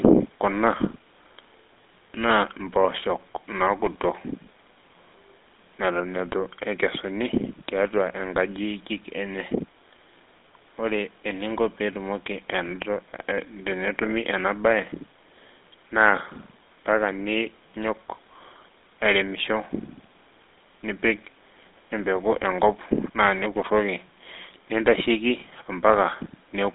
kuna naa imposhok nakuto neton aitu ekesuni tiatua nkajijik enye, ore eninko pitumoki enoto , tenetumi ena bae , naa mpaka ninyok airemisho nepik empeku enkop naa nikiroki nintasheki ompaka neku